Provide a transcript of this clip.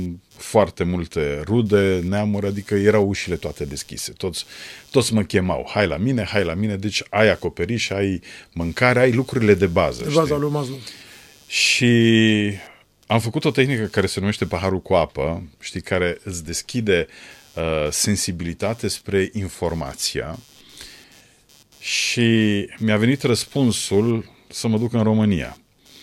foarte multe rude, neamuri, adică erau ușile toate deschise. Toți, toți mă chemau, hai la mine, hai la mine, deci ai acoperiș, ai mâncare, ai lucrurile de bază. De baza lui Maslow. Și am făcut o tehnică care se numește paharul cu apă, știi, care îți deschide uh, sensibilitate spre informația și mi-a venit răspunsul să mă duc în România.